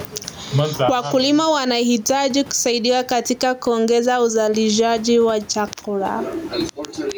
Wakulima wanahitaji kusaidiwa katika kuongeza uzalishaji wa chakula.